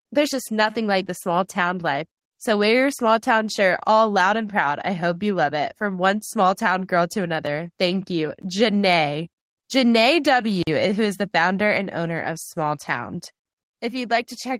there's just nothing like the small town life. So wear your small town shirt all loud and proud. I hope you love it. From one small town girl to another. Thank you, Janae. Janae W, eh, who is the founder and owner of Small Town. If you'd like to check